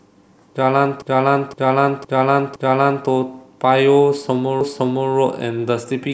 Jalan Toa Payoh Somme Road and the Sleepy